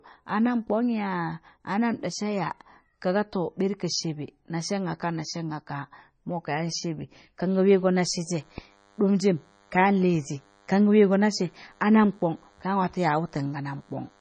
anam kọn yaa, anam ɗasa yaa, kaaga to ɓari ka sẹbẹ nasẹn gaka nasẹn gaka mọ kayan sẹbị kanga wẹgọ nasịzẹ dụmjị kayan lịịzị kanga wẹgọ nasẹ anam kọn kayan watọ yaịz wụtẹn ka nam kọn